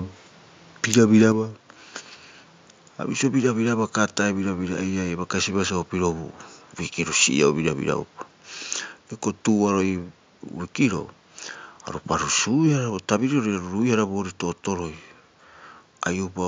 birabiraba. Ha bisio birabiraaba, uka at'e birabira'iai, a bai kasibaa sa opirobu uikiro si'i'au birabira'uropa. Hioko'i tu'uoaroha ii uikiroo aru parusuuihara, bo tabirirori aru ruihara boorii tootooroi ai'o'upa